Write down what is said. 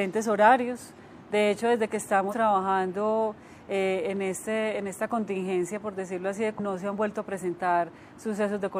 diferentes horarios, de hecho, desde que estamos trabajando eh, en, este, en esta contingencia, por decirlo así, de no se han vuelto a presentar sucesos de